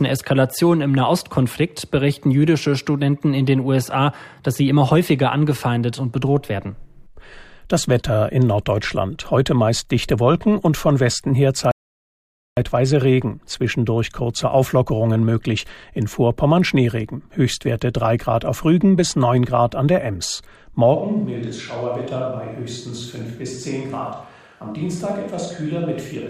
Eskalation im Nahostkonflikt berichten jüdische Studenten in den USA, dass sie immer häufiger angefeindet und bedroht werden. Das Wetter in Norddeutschland. Heute meist dichte Wolken und von Westen her zeitweise Regen. Zwischendurch kurze Auflockerungen möglich. In Vorpommern Schneeregen. Höchstwerte 3 Grad auf Rügen bis 9 Grad an der Ems. Morgen mildes Schauerwetter bei höchstens 5 bis 10 Grad. Am Dienstag etwas kühler mit 4